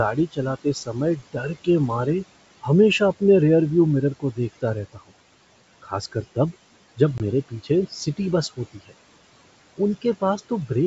गाड़ी चलाते समय डर के मारे हमेशा अपने रियर व्यू मिरर को देखता रहता हूँ, खासकर तब जब मेरे पीछे सिटी बस होती हैं। उनके पास तो ब्रेक